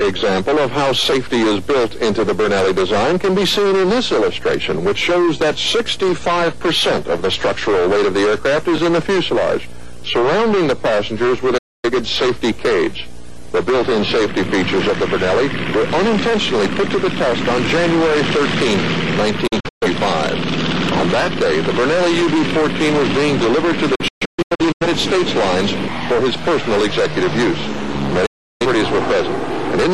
example of how safety is built into the Burnelli design can be seen in this illustration, which shows that 65% of the structural weight of the aircraft is in the fuselage, surrounding the passengers with rugged safety cage. The built-in safety features of the Burnelli were unintentionally put to the test on January 13, 1935. On that day, the Burnelli UB-14 was being delivered to the chairman of the United States Lines for his personal executive use. Many celebrities were present, and in